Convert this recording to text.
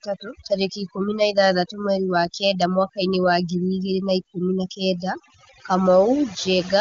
Jumatatu tarĩ ki ikũmi na ithathatũ mweri wa kenda mwakainĩ wa ngiri igĩ rĩ na ikũmi na kenda: Kamau, Njenga,